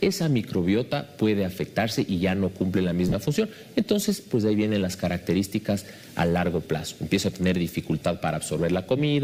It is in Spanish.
esa microbiota puede afectarse y ya no cumple la misma función. Entonces, pues de ahí vienen las características a largo plazo. Empiezo a tener dificultad para absorber la comida